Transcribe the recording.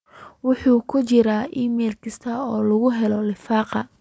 waxa ku jira iimayl kasta oo lagu helo lifaaq